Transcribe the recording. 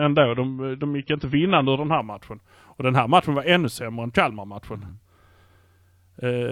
ändå. De, de gick inte vinnande ur den här matchen. Och den här matchen var ännu sämre än Kalmar-matchen. Mm.